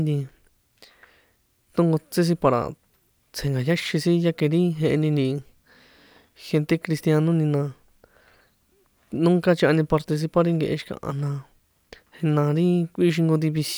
nti tonkotse sin para tsjenka̱yáxin sin ya ke ri jeheni nti, gente cristiano ni na, nunca chꞌehani participar ri nkehe xi̱kaha na, na ri kꞌuixin nko división